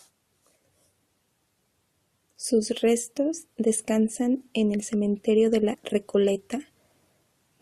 Sus restos descansan en el Cementerio de la Recoleta